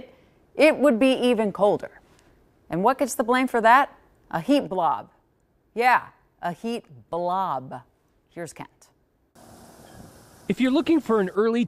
it would be even colder. And what gets the blame for that? A heat blob. Yeah, a heat blob. Here's Kent. If you're looking for an early